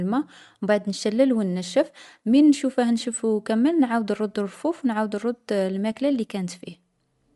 الما و مبعد نشلّل و نّشّف. من نشوفه نشف و كمّل نعاود نرد الرفوف و نعاود نرد الماكلة لي كانت فيه.